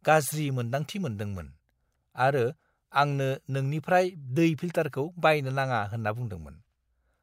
गाज्रि मोन्दांथि मोनदोंमोन आरो आंनो नोंनिफ्राय दै फिल्टारखौ बायनो नाङा होन्ना बुंदोंमोन।